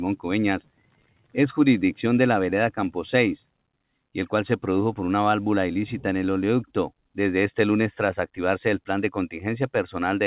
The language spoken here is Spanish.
Limón Coveñas es jurisdicción de la vereda Campo 6 y el cual se produjo por una válvula ilícita en el oleoducto. Desde este lunes, tras activarse el plan de contingencia personal de